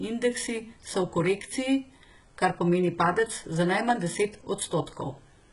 indeksi so v korekciji, kar pomeni padec za najmanj deset odstotkov.